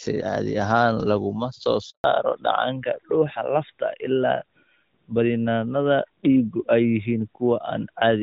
caadi ahaan laguma soo saaro dheecaanka dhuuxa lafta ilaa baadhitaanada dhiigu ay yihiin kuwo aan caadi